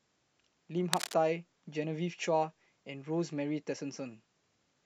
Lim Hak Tai Genevieve Chua and Rosemary Tessensohn